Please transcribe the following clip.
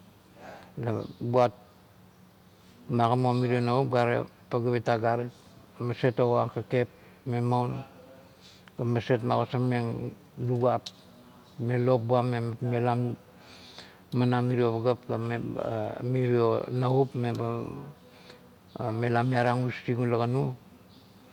ga buat magame ong mirie navup gare pagap it agarit, maset ogoang kakep me maun ga maset magosar meng lukuan me lop buam me ba mela mana mirio pagap ga mirio navup meba mela miarang usising ula kanu,